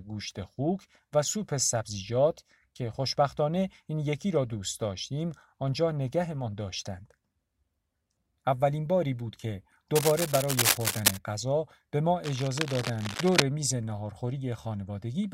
گوشت خوک و سوپ سبزیجات که خوشبختانه این یکی را دوست داشتیم آنجا نگهمان داشتند. اولین باری بود که دوباره برای خوردن غذا به ما اجازه دادند دور میز نهارخوری خانوادگی